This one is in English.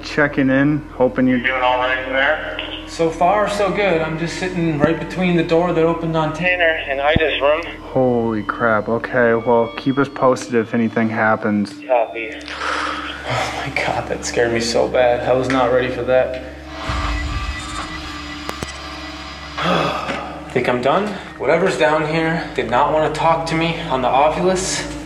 checking in, hoping you're doing all right in there. So far, so good. I'm just sitting right between the door that opened on Tanner and Ida's room. Holy crap. Okay, well, keep us posted if anything happens. Copy. Oh my god, that scared me so bad. I was not ready for that. Think I'm done? Whatever's down here did not want to talk to me on the ovilus.